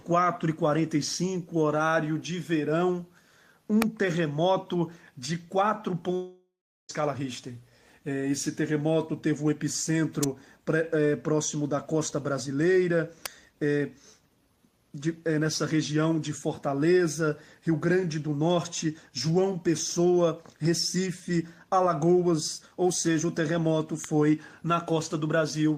4h45, horário de verão, um terremoto de 4,9 escala Richter. É, esse terremoto teve um epicentro é, próximo da costa brasileira, é, de, é, nessa região de Fortaleza, Rio Grande do Norte, João Pessoa, Recife, Alagoas, ou seja, o terremoto foi na costa do Brasil,